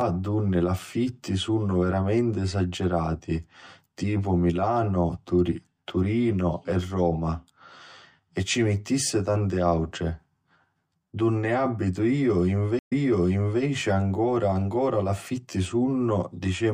dunni l'affitti sunnu veru esagirati, tipu Milanu, Turinu, Roma e ci ni mittissi tant'autri. Dunni abitu iu nveci ancora ancora l'affitti sunnu, dicemu